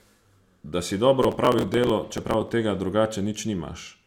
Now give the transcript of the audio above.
da si dobro opravil delo, čeprav od tega drugače nič nimaš.